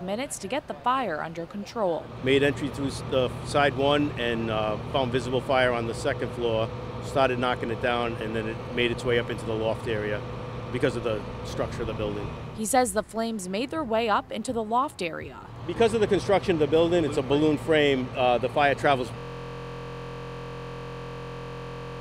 minutes to get the fire under control. Made entry through the side one and uh, found visible fire on the second floor, started knocking it down, and then it made its way up into the loft area because of the structure of the building. He says the flames made their way up into the loft area. Because of the construction of the building, it's a balloon frame, uh, the fire travels